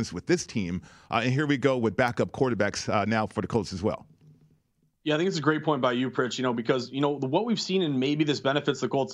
Wentz with this team. Uh, and here we go with backup quarterbacks uh, now for the Colts as well. Yeah, I think it's a great point by you, Pritch. You know, because you know what we've seen, and maybe this benefits the Colts